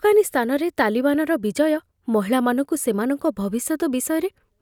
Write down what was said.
ଆଫଗାନିସ୍ତାନରେ ତାଲିବାନର ବିଜୟ ମହିଳାମାନଙ୍କୁ ସେମାନଙ୍କ ଭବିଷ୍ୟତ ବିଷୟରେ